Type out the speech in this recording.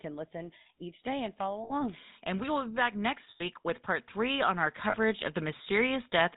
can listen each day and follow along. And we will be back next week with part three on our coverage of the mysterious death